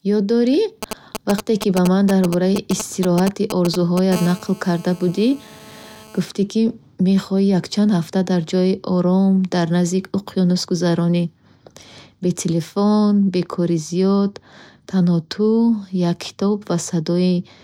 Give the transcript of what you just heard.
Ёд дорӣ, вақте ки ба ман дар бораи истироҳати орзуҳоят нақл карда будӣ? Гуфтӣ, ки мехоҳӣ якчанд ҳафта дар ҷое ором, дар назди уқёнус гузаронӣ. Бе телефон, бе кори зиёд, танҳо ту, як китоб ва садои